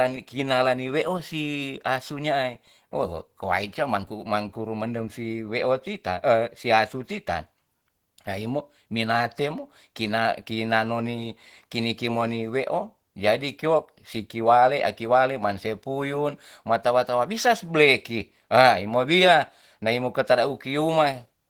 kinalan ni weo si asu nyaai o wo kowai sia mangku mangku rumendem si weo ti ta e si asu ti taai mo minatemo kina kinanoni kinikemoni weo jadi kio siki wale aki wale man se puyun ma tawar tawar wisa bleki rai mo me wia naimo keta da akiuma